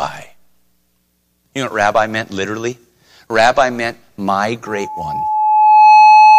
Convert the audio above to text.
You know what rabbi meant literally? Rabbi meant my great one.